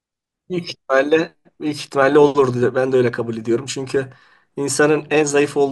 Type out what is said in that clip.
Büyük ihtimalle, büyük ihtimalle olurdu. Ben de öyle kabul ediyorum. Çünkü insanın en zayıf olduğu